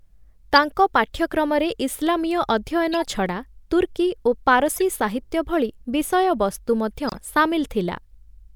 ତାଙ୍କ ପାଠ୍ୟକ୍ରମରେ ଇସଲାମୀୟ ଅଧ୍ୟୟନ ଛଡ଼ା ତୁର୍କୀ ଓ ପାରସୀ ସାହିତ୍ୟ ଭଳି ବିଷୟ ବସ୍ତୁ ମଧ୍ୟ ସାମିଲ ଥିଲା ।